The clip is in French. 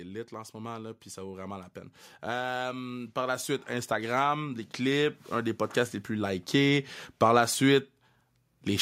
est lit en ce moment, là, puis ça vaut vraiment la peine. Euh, par la suite, Instagram, les clips, un des podcasts les plus likés. Par la suite, les